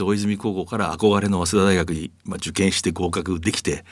大泉高校から憧れの早稲田大学に、まあ、受験して合格できて